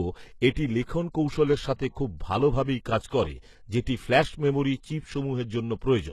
এটি লিখন কৌশলের সাথে খুব ভালভাবেই কাজ করে যেটি ফ্ল্যাশ মেমোরি চিপসমূহের জন্য প্রয়োজন